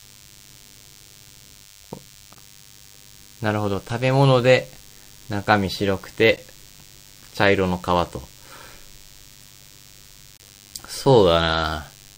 なるほど。食べ物で、中身白くて、茶色の皮と。そうだな。